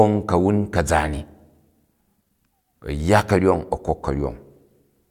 ka̱wun ka̱za ni, a̱ yya ka̱ryong a̱ kok ka̱ryong.